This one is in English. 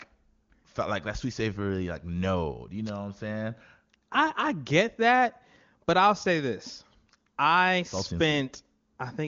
felt like that sweet savory, like, no. You know what I'm saying? I, I get that, but I'll say this. I spent, I think